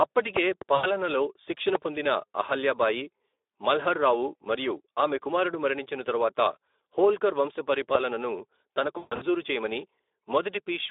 అప్పటికే పాలనలో శిక్షణ పొందిన అహల్యా బాయి, మల్హర్ రావు మరియు ఆమె కుమారుడు మరణించిన తరువాత హోల్కర్ వంశ పరిపాలనను తనకు మంజూరు చేయమని మొదటి పీష్వా